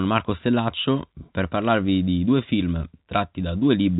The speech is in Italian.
Marco Stellaccio per parlarvi di due film tratti da due libri